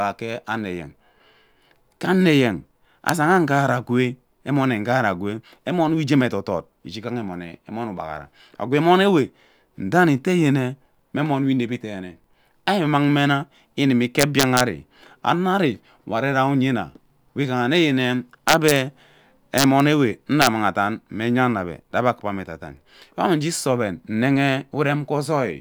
ke ano eyen ke ano eyen azangha nghara agwee emon we igee edodod nne emon ugbaghara agwee emon ewe ndo ani eta me emon we evevi deene immang me mma imimi kep biang ari ano ari we aree rai onyima we igaha nmeye ebe emon we nna ammang adan me enya ano ebe sa ebe kuva edadan. Ari ige sa oven nnehe uren ge ozoi